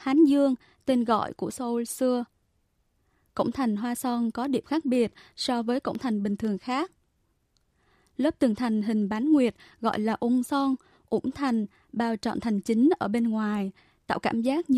Hán Dương, tên gọi của Seoul xưa. Cổng thành Hoa Son có điểm khác biệt so với cổng thành bình thường khác. Lớp tường thành hình bán nguyệt gọi là ung son, ủng thành, bao trọn thành chính ở bên ngoài, tạo cảm giác như